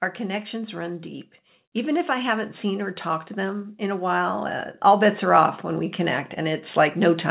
Our connections run deep. Even if I haven't seen or talked to them in a while, uh, all bets are off when we connect, and it's like no time has